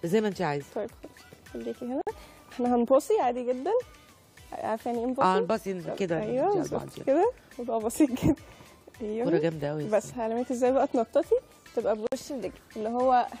زي ما انت عايزه طيب خلاص خليكي هنا احنا هنبصي عادي جدا عارفه يعني ايه نبصي؟ اه هنبصي كده ايوه يعني. كده وده بسيط جدا ايوه كوره جامده قوي بس هعلمك ازاي بقى تنططي تبقى بوش الرجل اللي هو